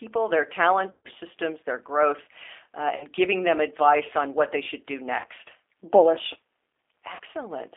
people, their talent, systems, their growth, uh, and giving them advice on what they should do next bullish. Excellent.